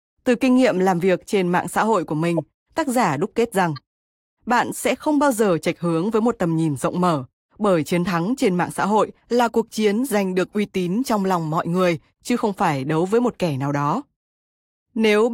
Từ kinh nghiệm làm việc trên mạng xã hội của mình, tác giả đúc kết rằng bạn sẽ không bao giờ trạch hướng với một tầm nhìn rộng mở, bởi chiến thắng trên mạng xã hội là cuộc chiến giành được uy tín trong lòng mọi người, chứ không phải đấu với một kẻ nào đó. Nếu